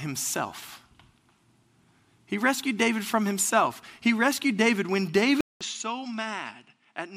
himself. He rescued David from himself. He rescued David when David was so mad at